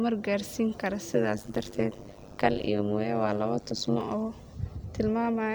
gaarsiin kara sidaas darteed kal iyo mooya waa labo tusmo oo tilmaamaya